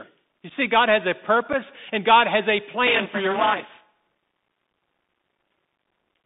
You see, God has a purpose and God has a plan for your life.